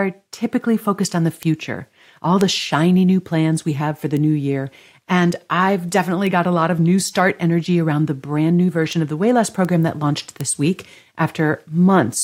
typically focused on the future, all the shiny new plans we have for the new year. And I've definitely got a lot of new start energy around the brand new version of the Weighless program that launched this week after months